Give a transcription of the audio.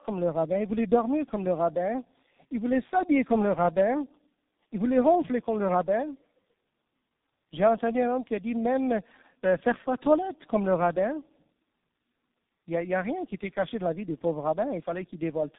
comme le rabbin, ils voulaient dormir comme le rabbin, ils voulaient s'habiller comme le rabbin, ils voulaient ronfler comme le rabbin. J'ai entendu un homme qui a dit même euh, faire sa toilette comme le rabbin. Il n'y a, rien qui était caché dans la vie du pauvre rabbin, il fallait qu'il dévoile